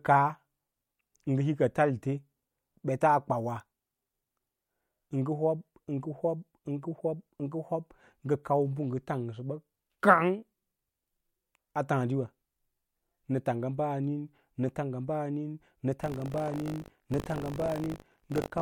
kaa ə ngə hikaa talte ɓetaa kwauwa ə ngə hob, ə ngə hob, ə ngə lub, ə ngə hoɓ ngə kau bə ngə tangsəɓa kang a tǎǎdi, nə tangga ɓaanin, nə tangga ɓaanin, nə tangga ɓaanin, nə tangga ɓaanin, nə tangga ɓaaniw, nə tangga ɓanin ngə kau